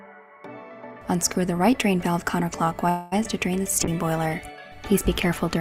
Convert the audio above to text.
Unscrew the right drain valve counterclockwise to drain the steam boiler. Please be careful